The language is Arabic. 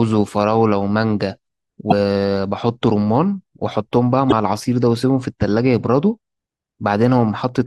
وفراولة ومانجا وبحط رمان واحطهم بقى مع العصير ده واسيبهم في التلاجة يبردوا بعدين اقوم حاطط